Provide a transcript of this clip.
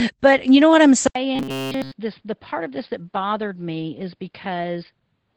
but you know what I'm saying? It just this the part of this that bothered me is because